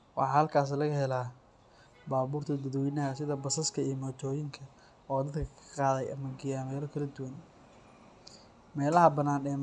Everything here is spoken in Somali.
waxaa halkaas laga helaa baabuurta dadweynaha sida basaska iyo mootooyinka oo dadka ka qaaday ama geeya meelo kala duwan. Meelaha bannaan ee